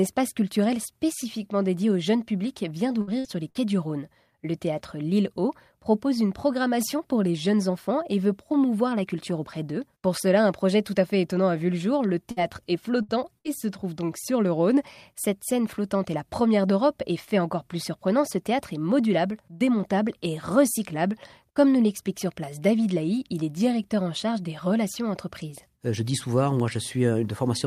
espace culturel spécifiquement dédié au jeune public vient d'ouvrir sur les quais du Rhône. Le théâtre Lille Haut propose une programmation pour les jeunes enfants et veut promouvoir la culture auprès d'eux. Pour cela, un projet tout à fait étonnant a vu le jour. Le théâtre est flottant et se trouve donc sur le Rhône. Cette scène flottante est la première d'Europe et fait encore plus surprenant, ce théâtre est modulable, démontable et recyclable. Comme nous l'explique sur place David Lahy, il est directeur en charge des relations entreprises. Euh, je dis souvent, moi je suis euh, de formation